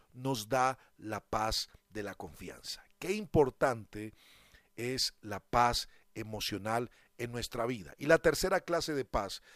nos da la paz de la confianza. Qué importante es la paz emocional en nuestra vida. Y la tercera clase de paz